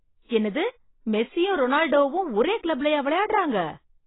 என்னது மெஸ்ஸியும் ரொனால்டோவும் ஒரே கிளப்லயா விளையாடுறாங்க!